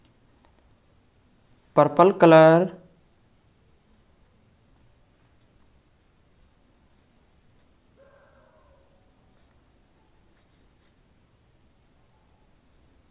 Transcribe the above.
purple color